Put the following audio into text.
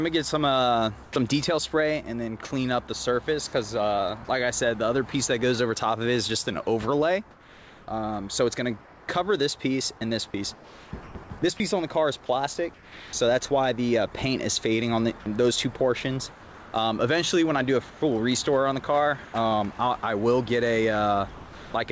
gonna get some uh, some detail spray and then clean up the surface because uh, like I said, the other piece that goes over top of it is just an overlay. Um, so it's gonna cover this piece and this piece. This piece on the car is plastic, so that's why the uh, paint is fading on the, those two portions. Um, eventually, when I do a full restore on the car, um, I will get a uh, like